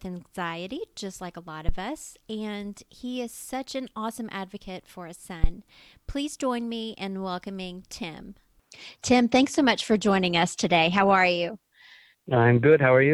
anxiety, just like a lot of us, and he is such an awesome advocate for his son. Please join me in welcoming Tim. Tim, thanks so much for joining us today. How are you? I'm good. How are you?